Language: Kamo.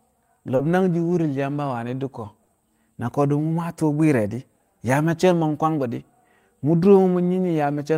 lo̱b nangshi̱ wu̱ri̱l Yamba wani̱ dikko na ko̱du̱ mu̱ maa tu̱u̱ bwi̱i̱r re̱ di̱ ya me̱ccel mo kwang bu di mu dure mun nyim nyim yaa me̱cce̱l